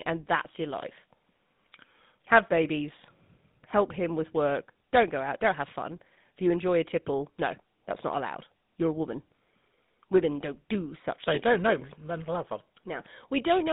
and that's your life have babies help him with work don't go out don't have fun if you enjoy a tipple no that's not allowed you're a woman women don't do such they don't know they're not have fun now we don't know